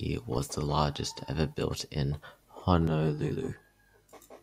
was the largest ever built in Honolulu.